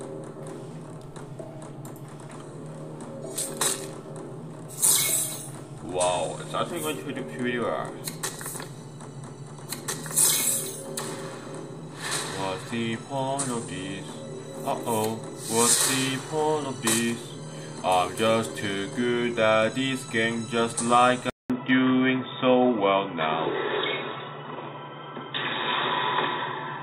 Wow, it's actually going to be pretty well. What's the point of this? Uh oh, what's the point of this? I'm just too good at this game, just like I'm doing so well now.